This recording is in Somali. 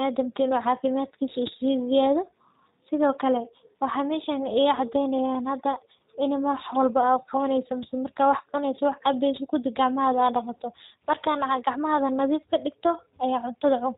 biniadamka inu caafimadkisu sii ziyaadho. Sidhookale waxa meshan igacadeynayan hada ini wax walbo a qawaneyso mise marki wax cuneyso wax cabeyo kudi gacmahaga aad daqato , marka gacmahaga nadhiif kadigto aya cuntadha cuni